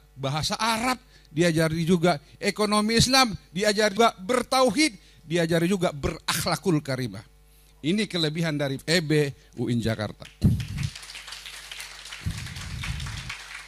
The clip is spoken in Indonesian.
bahasa Arab, diajari juga ekonomi Islam, diajari juga bertauhid, diajari juga berakhlakul karimah. Ini kelebihan daripada FEB UIN Jakarta.